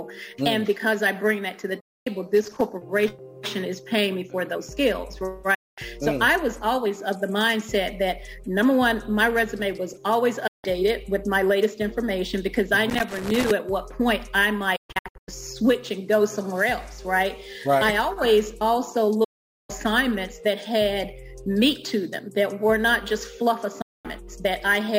Mm. And because I bring that to the table, this corporation is paying me for those skills, right? Mm. So I was always of the mindset that number one, my resume was always updated with my latest information because I mm-hmm. never knew at what point I might have to switch and go somewhere else, right? right. I always also looked assignments that had meat to them, that were not just fluff assignments, that I had